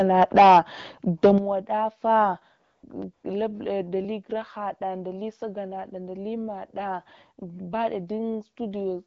sagangada ɗamow ɗaffa, hibla nɗali gurahaɗa lisagangada ndali madlda mbade dun studio